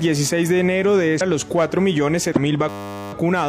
16 de enero de los 4.070.000 vacunados,